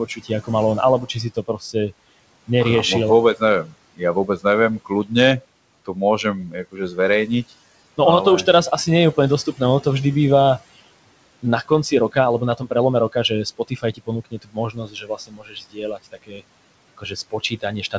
počutí, ako mal on, alebo či si to proste neriešil? Kámo, vôbec neviem. Ja vôbec neviem. Kľudne to môžem akože zverejniť. No ono ale... to už teraz asi nie je úplne dostupné. Ono to vždy býva na konci roka alebo na tom prelome roka, že Spotify ti ponúkne tú možnosť, že vlastne môžeš zdieľať také akože spočítanie štatistík.